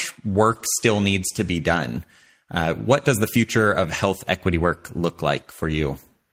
work still needs to be done? Uh, what does the future of health equity work look like for you?